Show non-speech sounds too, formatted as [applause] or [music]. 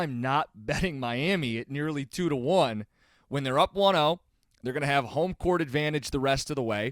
not [laughs] betting Miami at nearly 2 to 1 when they're up 1 0 they're going to have home court advantage the rest of the way.